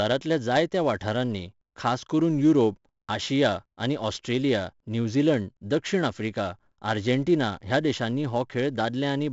संवसारांतल्या जायत्या वाठारांनी, खास करून युरोप, आशिया आनी ऑस्ट्रेलिया, न्यूझीलंड, दक्षिण आफ्रिका, आर्जेन्टिना ह्या देशांनी हो खेळ दादले आनी